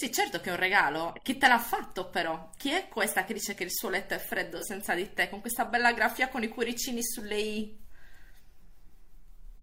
Sì, certo che è un regalo. Chi te l'ha fatto però? Chi è questa che dice che il suo letto è freddo senza di te, con questa bella grafia con i cuoricini sulle i?